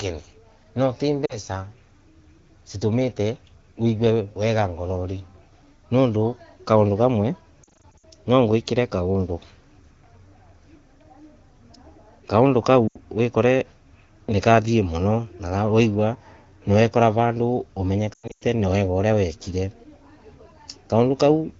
ukene. Noo timbeca itumite wigue wega ngorori nondu kaundu kamwe nwangikire kaundu. Kaundu kau wikore nikathie muno na kaigua na wekora vandu umenyekanite na wirwe uria wekire. Kaundu kau